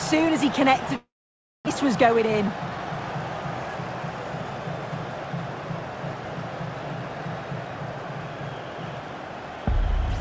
soon as he connected this was going in.